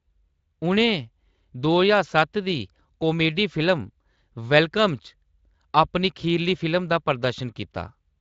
उʼनें दो ज्हार सत्त दी कॉमेडी फिल्म, वेलकम च अपनी खीरली फिल्म दा प्रदर्शन कीता।